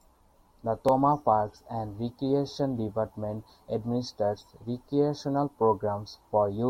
The Tomah Parks and Recreation Department administers recreational programs for youth